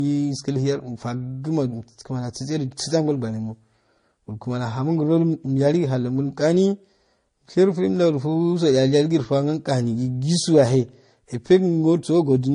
nyeskihalleh fakguma gu kmani atchige atchiseye ah guwhaguko kmani hamo ngirnno imyali gani shirfu folu shiru gurfoni gani gi gisuya hey efekun gu su owdini